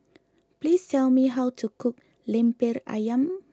please tell me how to cook Lemper Ayam